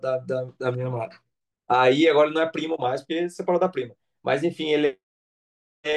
da, da, da minha namorada. Aí agora ele não é primo mais porque separou da prima. Mas enfim, ele,